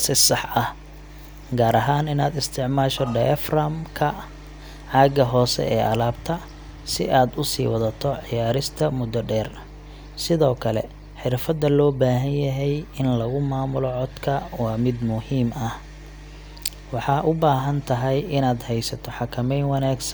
si sax ah, gaar ahaan inaad isticmaasho diaphragm ka caaga hoose ee laabta si aad u sii wadato ciyaarista muddo dheer. Sidoo kale, xirfadda loo baahan yahay in lagu maamulo codka waa mid muhiim ah, waxaad u baahan tahay inaad haysato xakameyn wanaagsan